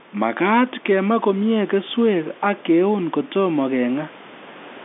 Makat kema komye keswek ak keun kotomo keng'a